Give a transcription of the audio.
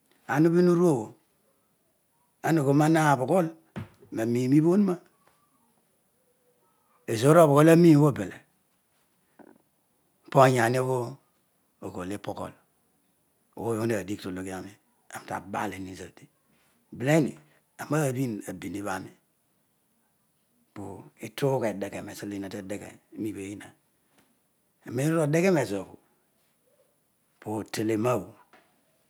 ana ubhim inu obho ana ughol roana bho ghol roanmi ibho huroa ezoor obhoghol amin obho bele? Po oyamobho oyhol ipoghol obhowadiyh tologhi a wi aami tabali zodi, bele ri ayemi nabhi roabin ihoroi po itughedeghe roezohu eehete deghe roibhoeha roeraoho hoyu odeyhe roezobho pooteroa bho.